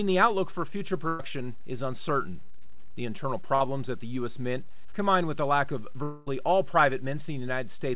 the outlook for future production is uncertain. The internal problems at the U.S. Mint, combined with the lack of virtually all private mints in the United States